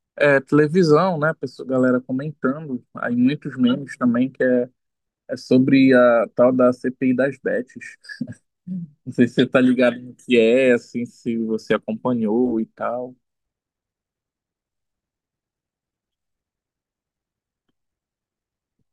é, televisão, né? Pessoa, galera comentando, aí muitos memes também, que é, é sobre a tal da CPI das bets. Não sei se você tá ligado no que é, assim, se você acompanhou e tal.